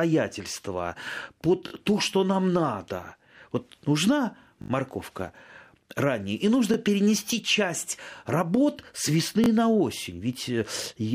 обстоятельства, под то, что нам надо. Вот нужна морковка – ранее. И нужно перенести часть работ с весны на осень. Ведь э,